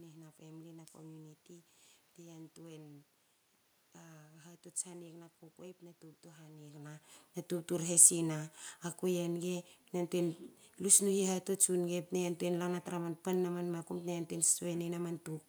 i hna famli na komuniti. bte yantuei hatots hanigna kukuei tna tubtu hanigna. btna tubtu rhe sina a kuei a nge lusnu hihatots u nge btna yantuei lana tra man panna man makum tna yantuei